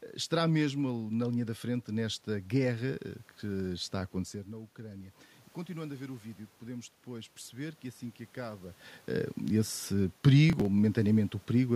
eh, estará mesmo na linha da frente nesta guerra eh, que está a acontecer na Ucrânia. E continuando a ver o vídeo, podemos depois perceber que assim que acaba esse perigo, ou momentaneamente o perigo,